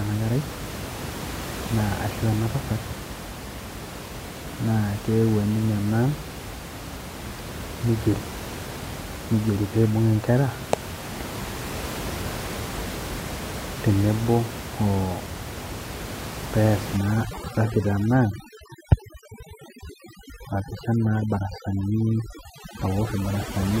ena kerai naa ashu ena tasat naa keuo ninye ena ang migeri migeri peibung inkera tenebo oh pees naa usafi tenang aisapisha naa irbarasani aworr irbarasani